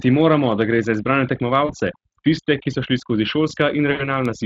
moramo, da gre za izbrane tekmovalce, tiste, ki so šli skozi šolska in regionalna